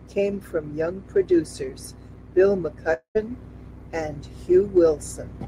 came from young producers, Bill McCutchen and Hugh Wilson.